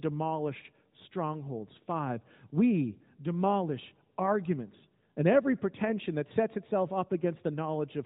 demolish strongholds. Five, we demolish arguments and every pretension that sets itself up against the knowledge of